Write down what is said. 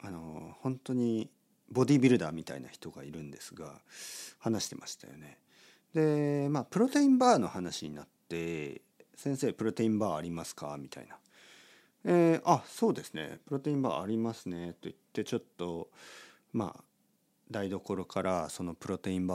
あの本当にボディビルダーみたいな人がいるんですが話してましたよね。でまあプロテインバーの話になって「先生プロテインバーありますか?」みたいな「えー、あそうですねプロテインバーありますね」と言ってちょっとまあ台所からそのプロテインバ